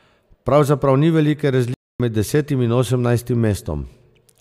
Pravzaprav ni velike razlike med desetim in osemnajstim mestom.